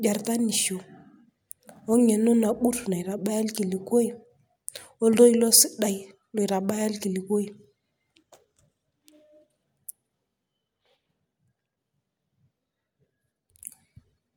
jartanisho we ngeno nagut naitabay irkilikuai, oltoilo sidai loitabay irkilikuai